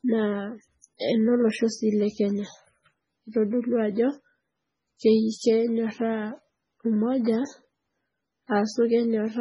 Naa enolosho sii le Kenya itodolu ajo kenyoraa umoja ashu kenyoraa